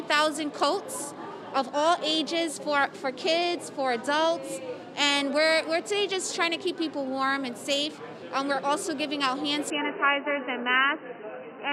3,000 coats of all ages for, for kids, for adults, and we're, we're today just trying to keep people warm and safe um, we're also giving out hand sanitizers and masks.